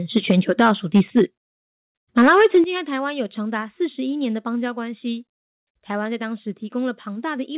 是全球倒数第四。马拉维曾经和台湾有长达四十一年的邦交关系，台湾在当时提供了庞大的医